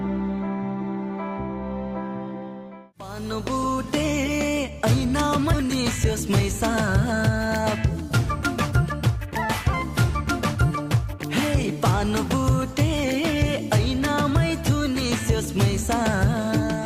Just mães sabem.